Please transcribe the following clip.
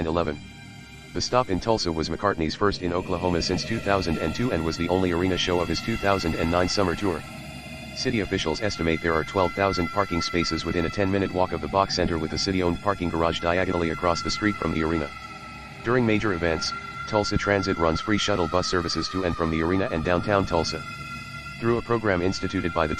The stop in Tulsa was McCartney's first in Oklahoma since 2002 and was the only arena show of his 2009 summer tour. City officials estimate there are 12,000 parking spaces within a 10-minute walk of the BOK Center with the city-owned parking garage diagonally across the street from the arena. During major events, Tulsa Transit runs free shuttle bus services to and from the arena and downtown Tulsa. Through a program instituted by the